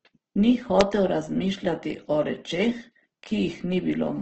Ni hotel razmišljati o rečeh, ki jih ni bilo